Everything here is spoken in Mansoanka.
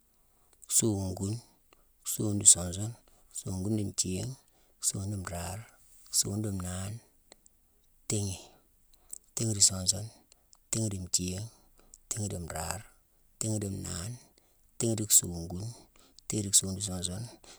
songune, songune di suun sune, songune di nthiigh, songune di nraare, songune di nnaane, tééghi. Tééghi di suun sune, tééghi di nthiigh, tééghi di nraare, tééghi di nnaane, tééghi di songune, tééghi di songune di suun sune,